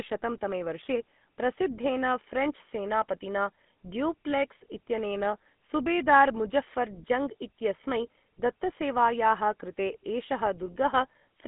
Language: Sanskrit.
तमे वर्षे, प्रसिद्धेन ऴ्रेञ्च् सेनापतिना डुप्लेक्स् इत्यनेन सुबेदार् मुज़ऴ्ऴर् जङ्ग् इत्यस्मै दत्तसेवायाः कृते, एषः दुर्गः ऴ्रेञ्च्